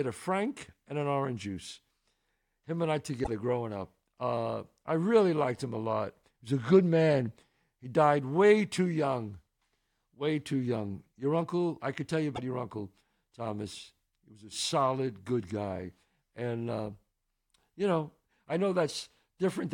a Frank and an orange juice. Him and I together growing up. Uh, I really liked him a lot. He was a good man. He died way too young, way too young. Your uncle, I could tell you about your uncle, Thomas. He was a solid, good guy. And, uh, you know, I know that's different